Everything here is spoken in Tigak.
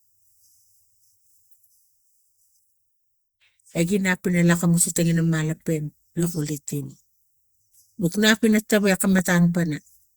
e ginap pana lakamus ateninga malape no kuluting nuk nap ina tawai akam matam pana